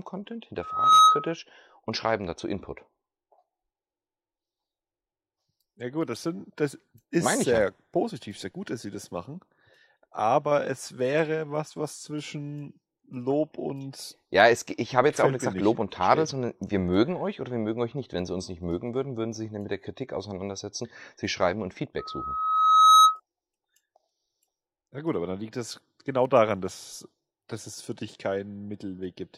Content, hinterfragen kritisch und schreiben dazu Input. Ja gut, das sind das ist sehr ja. positiv, sehr gut, dass sie das machen aber es wäre was, was zwischen Lob und. Ja, es, ich habe jetzt auch nicht gesagt Lob und Tadel, sondern wir mögen euch oder wir mögen euch nicht. Wenn sie uns nicht mögen würden, würden sie sich nicht mit der Kritik auseinandersetzen, sie schreiben und Feedback suchen. Na gut, aber dann liegt es genau daran, dass, dass es für dich keinen Mittelweg gibt.